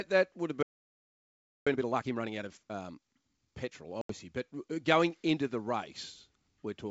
that would have been a bit of luck him running out of um, petrol, obviously. But uh, going into the race, we're talking